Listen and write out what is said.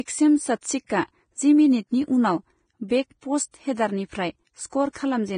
Maxim शत्सिखआ जि मिनिटनि उनाव बेक प'स्ट हेडारनिफ्राय स्क'र खालामजेनो।